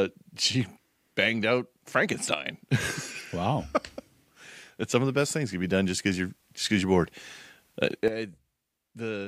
she banged out Frankenstein. wow that some of the best things can be done just because you're just because you're bored. Uh, the